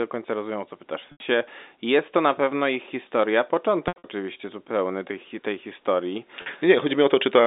do końca rozumiem, o co pytasz. W sensie jest to na pewno ich historia, początek oczywiście zupełny tej, tej historii. Nie, nie, chodzi mi o to, czy ta